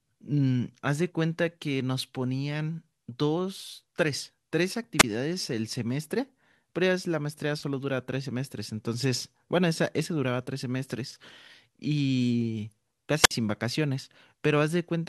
Mm, haz de cuenta que nos ponían dos, tres, tres actividades el semestre, pero ya es la maestría solo dura tres semestres, entonces, bueno, esa, ese duraba tres semestres y casi sin vacaciones, pero haz de cuenta